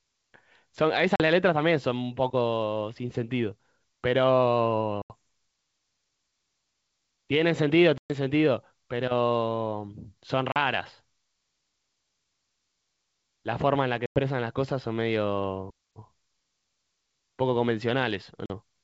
Son, a veces las letras también son un poco sin sentido, pero tienen sentido, tienen sentido, pero son raras. La forma en la que expresan las cosas son medio poco convencionales, ¿o no?